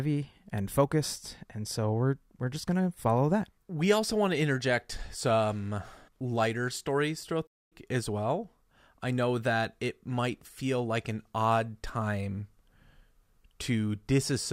heavy and focused, and so we're we're just gonna follow that. We also want to interject some lighter stories throughout week as well. I know that it might feel like an odd time to disassociate